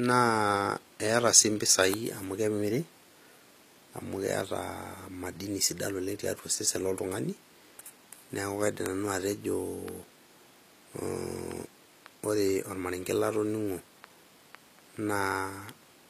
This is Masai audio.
Naa eeta sii mpisai amu kemiri ,amu keeta madini sidan oleng tiatua osesen loltungani, niaku kaidim nanu atejo ore ormarenke latoningo naa